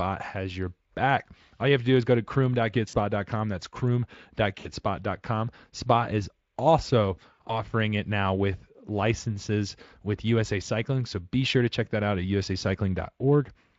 Spot has your back. All you have to do is go to croom.getspot.com. That's croom.getspot.com. Spot is also offering it now with licenses with USA Cycling. So be sure to check that out at usacycling.org.